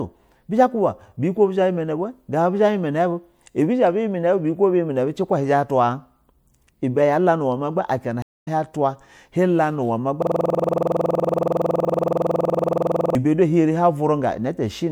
o bizha ba kuba biyi ko bu zha bayima na bew gabu abuzha ba yima in bu. Ibɛ zhɛ a bɛ imɛ ina bu buyiko bu yi mɛ ina bwa ci ku a hin zha ha twa ibɛ ya lɛnɛ uwa ma aka ɛlɛlɛ a ibɛ du a he are ha buruga ina ata ushɛ